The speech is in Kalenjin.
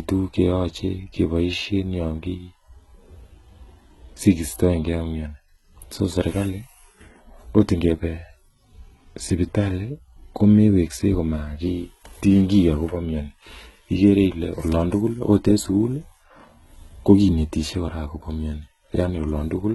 tuguk cheyache kebaisien Yoon ki siistaege ak miani. Serkali akot ingebe sipitali komeweksei komakitinyki Okot. Ikere Ile olon tugul akot en sugul ih , ko kinetisie ako miani. Anni olan tugul